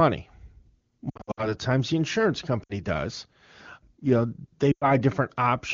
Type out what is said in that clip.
money? Well, a lot of times the insurance company does. You know, they buy different options